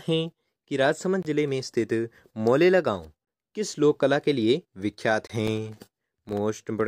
है कि राजसमंद जिले में स्थित मौलेला गांव किस लोक कला के लिए विख्यात हैं मोस्ट इंपॉर्टेंट